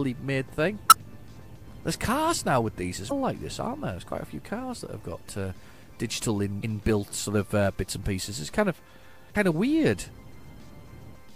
made thing. There's cars now with these as well, like this, aren't there? There's quite a few cars that have got uh, digital in inbuilt sort of uh, bits and pieces. It's kind of kind of weird.